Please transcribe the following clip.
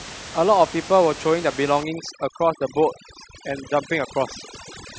a lot of people were throwing their belongings across the boats and jumping across